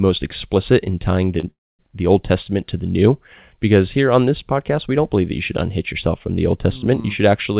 most explicit in tying the, the Old Testament to the New, because here on this podcast, we don't believe that you should unhitch yourself from the Old Testament. Mm. You should actually